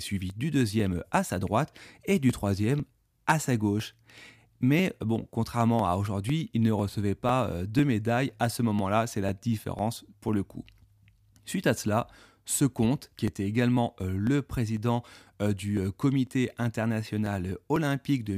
suivi du deuxième à sa droite et du troisième à sa gauche. Mais bon, contrairement à aujourd'hui, il ne recevait pas euh, de médaille à ce moment-là, c'est la différence pour le coup. Suite à cela, ce comte, qui était également le président du Comité international olympique